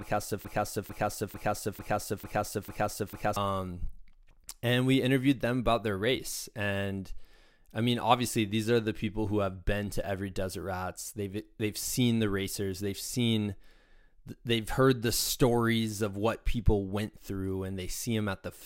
podcast a um, and we interviewed them about their race. And I mean, obviously, these are the people who have been to every Desert Rats. They've they've seen the racers. They've seen they've heard the stories of what people went through and they see them at the